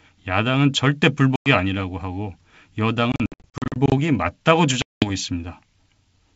야당은 절대 불복이 아니라고 하고 여당은 불복이 맞다고 주장하고 있습니다.